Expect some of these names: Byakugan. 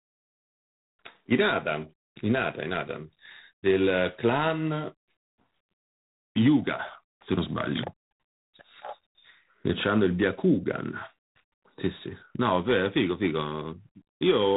Inata, Inata, Inata, del clan. Yuga, se non sbaglio. E c'hanno il Byakugan. Sì, sì. No, fe- figo, figo. Io